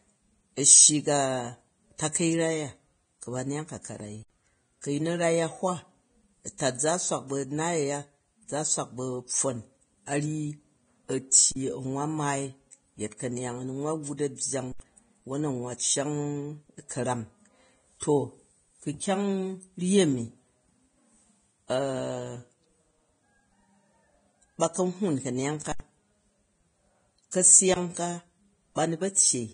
u shyi ga takai rai a kubaneyong ka ka ru i ka ka rai ahwa, ku a̱ fat za swak bu̱ a̱naai aya za swak ba̱ a̱pffon a ryyi a̱ tyyi a̱ nwa maai yet ka̱neyang a nu nwa wuut a̱byang won a nwwa cyang ka̱ram to ku̱ kyang ryi a̱nn ba kan hwuun ka̱neyang ka kaseyang ka, ba nu ba tyyei